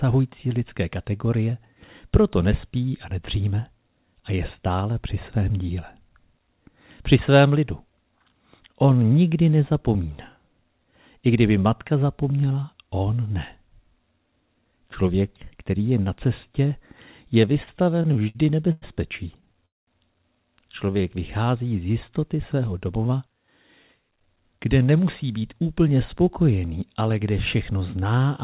přesahující lidské kategorie, proto nespí a nedříme a je stále při svém díle. Při svém lidu. On nikdy nezapomíná. I kdyby matka zapomněla, on ne. Člověk, který je na cestě, je vystaven vždy nebezpečí. Člověk vychází z jistoty svého domova kde nemusí být úplně spokojený, ale kde všechno zná a